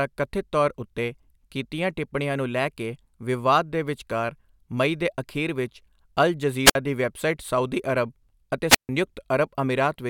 ਕਥਿਤ ਤੌਰ ਉੱਤੇ ਕੀਤੀਆਂ ਟਿੱਪਣੀਆਂ ਨੂੰ ਲੈ ਕੇ ਵਿਵਾਦ ਦੇ ਵਿਚਕਾਰ ਮਈ ਦੇ ਅਖੀਰ ਵਿੱਚ ਅਲ ਜਜ਼ੀਰਾ ਦੀ ਵੈੱਬਸਾਈਟ ਸਾਊਦੀ ਅਰਬ ਅਤੇ ਸੰਯੁਕਤ ਅਰਬ ਅਮੀਰਾਤ